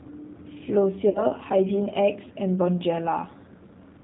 Floxia Hygin X and Bonjela